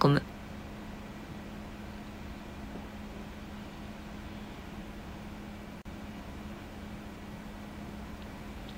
込む